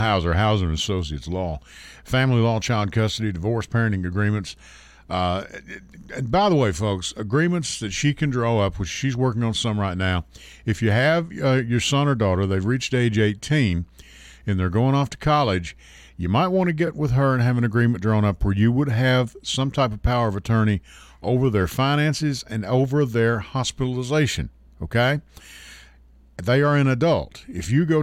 Hauser, Hauser and Associates Law, family law, child custody, divorce, parenting agreements. Uh, and by the way, folks, agreements that she can draw up, which she's working on some right now. If you have uh, your son or daughter, they've reached age 18 and they're going off to college, you might want to get with her and have an agreement drawn up where you would have some type of power of attorney over their finances and over their hospitalization. Okay? They are an adult. If you go